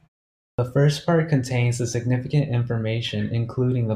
The first part contains the significant information, including the